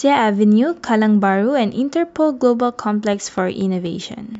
Avenue Kallang Bahru and Interpol Global Complex for Innovation